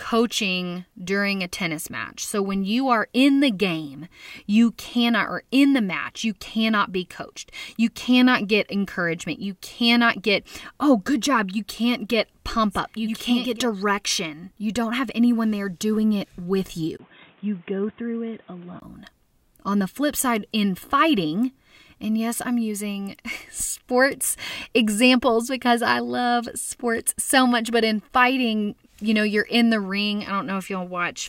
coaching during a tennis match. So when you are in the game, you cannot, or in the match, you cannot be coached. You cannot get encouragement. You cannot get, oh, good job. You can't get pump up. You, you can't, can't, get, direction. You don't have anyone there doing it with you. You go through it alone. On the flip side, in fighting, and yes, I'm using sports examples because I love sports so much, but in fighting, you know, you're in the ring. I don't know if you'll watch